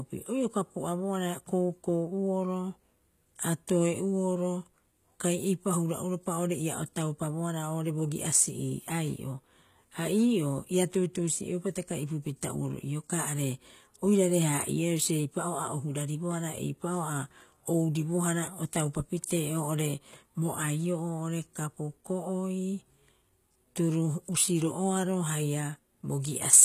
o ioka pu'abohara koukou'uoro, atoe'uoro kai eipa hura'uoropa oo'ore ia o taupabohara oo'ore bogi'asi'ii ai'o. Ha ii'oo ia tuutuusi'eepa hitaka ipupita uoro iokaa are, oirare haa'ieroo bisio eipa'oo a huraribohara eipa'oo a ouribohara o taupapitee oo'ore bo aio'oo oo'ore kapuko'oi, turu usiro'oaro haia bogi'asi'ii.